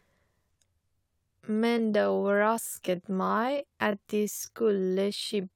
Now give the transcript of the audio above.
- Men det overrasket meg at de skulle kibbe